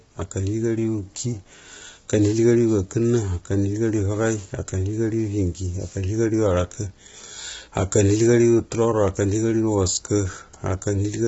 hakan bəaliegar yu həgar yu həkan həaliearyu həarakə- hakan həliegaryn tulor, hakan hədigaryu wəaskə, hallan həliegaruyu